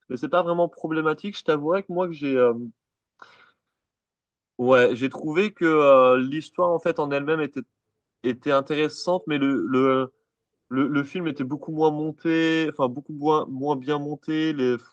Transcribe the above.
mais c'est pas vraiment problématique. Je t'avouerais que moi, que j'ai, euh, ouais, j'ai trouvé que euh, l'histoire en fait en elle-même était, était intéressante, mais le le, le, le film était beaucoup moins monté, enfin beaucoup moins, moins bien monté. Les-